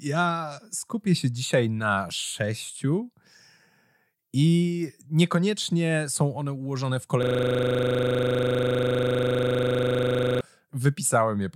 Ja skupię się dzisiaj na sześciu. I niekoniecznie są one ułożone w Wypisałem je po